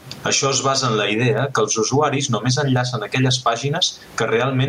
Això es basa en la idea que els usuaris només enllacen aquelles pàgines que realment